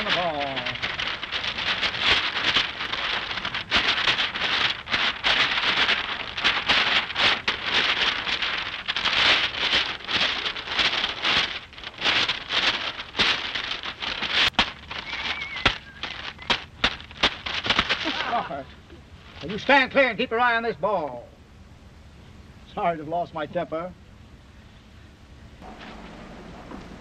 the ball. you stand clear and keep your eye on this ball. Sorry to have lost my temper.